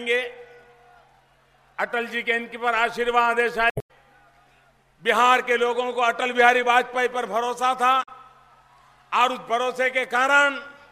अटल जी के इनके पर आशीर्वाद है शायद बिहार के लोगों को अटल बिहारी वाजपेयी पर भरोसा था और उस भरोसे के कारण